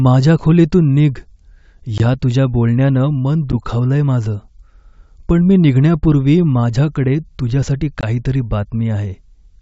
माझ्या खोलीतून निघ या तुझ्या बोलण्यानं मन दुखावलंय माझं, पण मी निघण्यापूर्वी माझ्याकडे तुझ्यासाठी काहीतरी बातमी आहे.